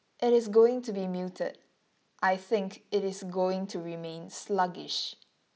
it is going to be muted I think it is going to remain sluggish